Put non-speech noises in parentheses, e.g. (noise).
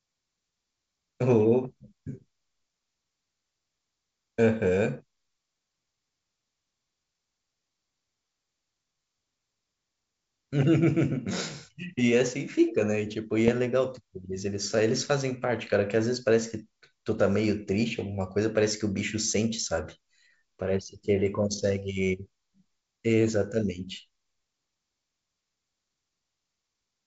Oh, aham. (laughs) E assim fica, né? E, tipo, e é legal, tipo, eles, eles, só- eles fazem parte, cara, que às vezes parece que tu tá meio triste, alguma coisa, parece que o bicho sente, sabe? Parece que ele consegue. Exatamente.